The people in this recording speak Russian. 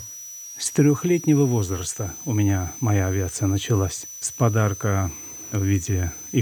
С трехлетнего возраста у меня моя авиация началась. С подарка в виде